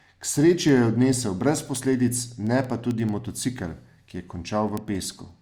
K sreči jo je odnesel brez posledic, ne pa tudi motocikel, ki je končal v pesku.